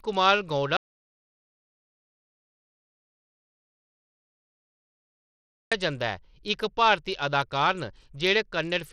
कुमार गौड़ा, जंदा ऐ, इक भारती अदाकार न जेह्‌‌ड़े कन्नड़